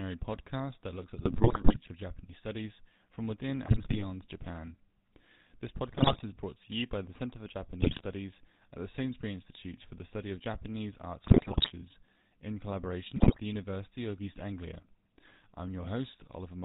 podcast that looks at the broad reach of Japanese studies from within and beyond Japan. This podcast is brought to you by the Center for Japanese Studies at the Sainsbury Institute for the Study of Japanese Arts and Cultures, in collaboration with the University of East Anglia. I'm your host, Oliver